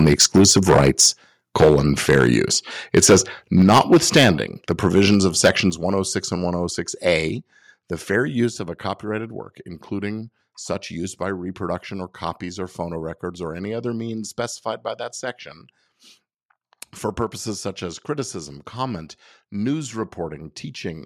the exclusive rights colon fair use. It says, notwithstanding the provisions of sections 106 and 106A, the fair use of a copyrighted work, including such use by reproduction or copies or phonorecords or any other means specified by that section, for purposes such as criticism, comment, news reporting, teaching,